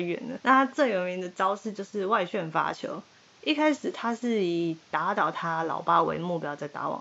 远呢。”那他最有名的招式就是外旋发球。一开始他是以打倒他老爸为目标在打网